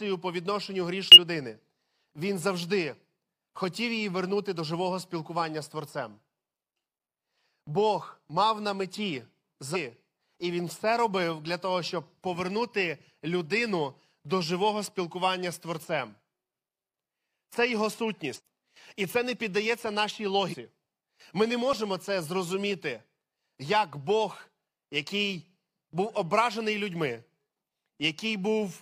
по відношенню грішної людини. Він завжди хотів її вернути до живого спілкування з Творцем. Бог мав на меті завжди, і Він все робив для того, щоб повернути людину до живого спілкування з Творцем. Це його сутність. І це не піддається нашій логіці. Ми не можемо це зрозуміти, як Бог, який був ображений людьми, який був